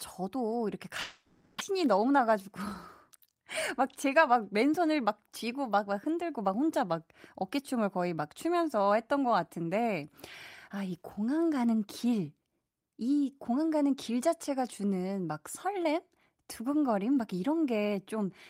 저도 이렇게 같이 신이 너무 나가지고 막 제가 막 맨손을 막 쥐고 막, 막 흔들고 막 혼자 막 어깨춤을 거의 막 추면서 했던 것 같은데 아, 이 공항 가는 길. 이 공항 가는 길 자체가 주는 막 설렘? 두근거림 막 이런 게 좀